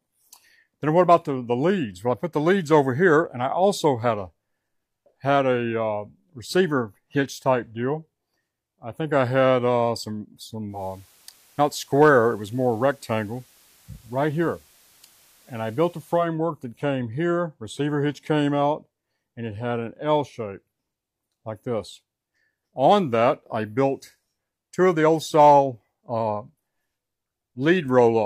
Then what about the, the leads? Well, I put the leads over here, and I also had a had a uh, receiver hitch type deal. I think I had uh, some some uh, not square; it was more rectangle, right here. And I built a framework that came here. Receiver hitch came out, and it had an L shape like this. On that, I built two of the old style uh, lead roll-ups,